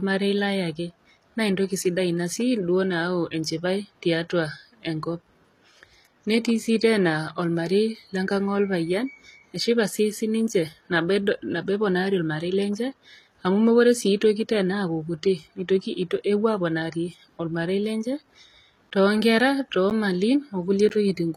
olmarei lai ake, naa entoki sidai sii duo ina nayau enchipai tiatua enkop. Netii sii teena olmarei lenkang' olpayian eshipa sii sininche nabo edol eponaari naa olmarei lenye amu mekure sii teena aaku kuti, epuo aponaari olmarei lenye too inkerra, too imalin o kulie tokitin